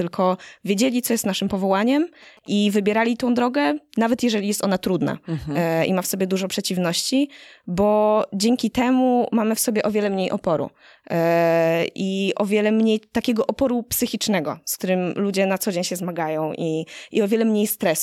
tylko wiedzieli, co jest naszym powołaniem i wybierali tą drogę, nawet jeżeli jest ona trudna mhm. E, i ma w sobie dużo przeciwności, bo dzięki temu mamy w sobie o wiele mniej oporu e, i o wiele mniej takiego oporu psychicznego z którym ludzie na co dzień się zmagają i, i o wiele mniej stresu,